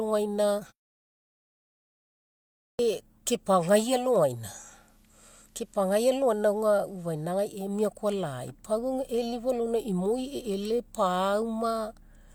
o'oae kepagai alogaina, kapaigai alogaina auga ufainagai emia koa lai pau auga elifu alogaina, imoi eele pauma